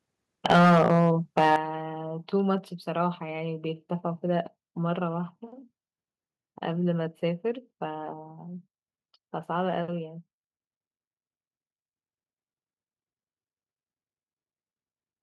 اه اه ف تو ماتش بصراحة يعني بيتفقوا كده مرة واحدة قبل ما تسافر ف فصعب قوي يعني